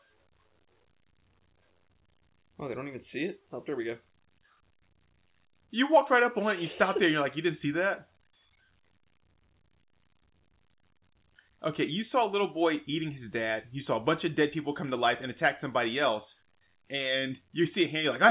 Oh, they don't even see it? Oh, there we go. You walked right up on it, you stopped there, you're like, you didn't see that? Okay, you saw a little boy eating his dad. You saw a bunch of dead people come to life and attack somebody else. And you see a hand, you're like, that's